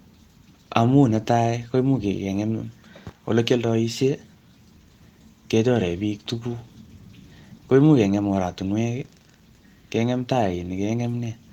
Amu netai, koimuch kengem ole kialdoishe, kechore bik tuguk. Ko imuch kengem oratunwek, kengem tainik, kengem nee.